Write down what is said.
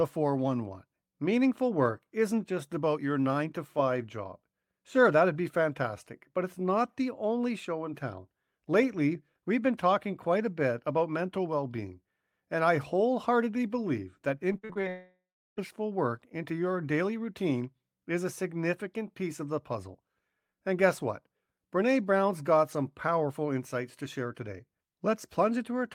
411. Meaningful work isn't just about your 9 to 5 job. Sure, that'd be fantastic, but it's not the only show in town. Lately, we've been talking quite a bit about mental well being, and I wholeheartedly believe that integrating purposeful work into your daily routine is a significant piece of the puzzle. And guess what? Brene Brown's got some powerful insights to share today. Let's plunge into her